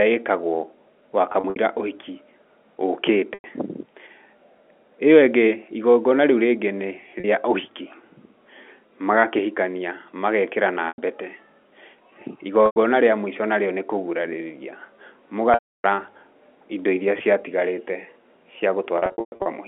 ĩkagwo wakamũira ũhiki ũkĩte. ĩyo ĩngĩ, igongona rĩu rĩngĩ nĩ rĩa ũhiki. Magakĩhikania, magekĩrana mbete. Igongona rĩa mũico narĩo nĩ kũgurarĩrĩria. Mũgatwara indo irĩa ciatigarĩte cia gũtwara kũrĩa kwa